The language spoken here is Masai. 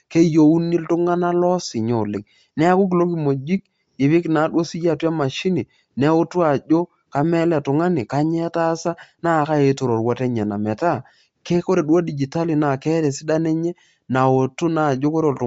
keyeuni iltung'ana loosinya oleng'. Neaku kulo kimojik ipik naaduo siyie atua  emashini neutu ajo kamaaele tung'ani kanyoo etaasa naakai etiu roruat enyena metaa keekore duo digitali naakeeta esidano enye nautu naa ajo kore